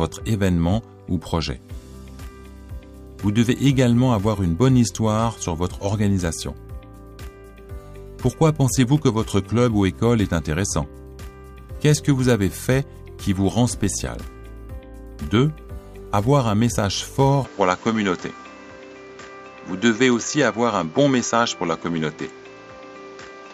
votre événement ou projet. Vous devez également avoir une bonne histoire sur votre organisation. Pourquoi pensez-vous que votre club ou école est intéressant Qu'est-ce que vous avez fait qui vous rend spécial 2 avoir un message fort pour la communauté. Vous devez aussi avoir un bon message pour la communauté.